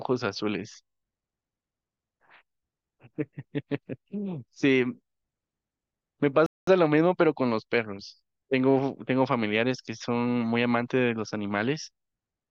ojos azules. Mm. Sí, me pasa lo mismo, pero con los perros. Tengo, tengo familiares que son muy amantes de los animales,